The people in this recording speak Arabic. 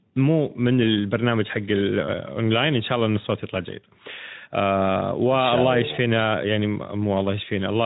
مو من البرنامج حق الاونلاين آه، ان شاء الله ان الصوت يطلع جيد آه والله يشفينا يعني مو الله يشفينا الله